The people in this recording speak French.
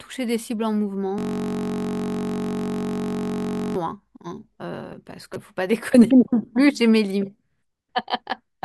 toucher des cibles en mouvement, loin, hein, euh, parce que faut pas déconner non plus, j'ai mes limites.